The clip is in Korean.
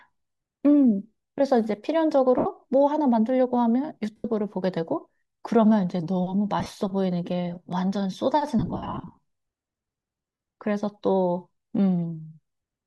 음. 그래서 이제 필연적으로 뭐 하나 만들려고 하면 유튜브를 보게 되고, 그러면 이제 너무 맛있어 보이는 게 완전 쏟아지는 거야. 그래서 또, 음,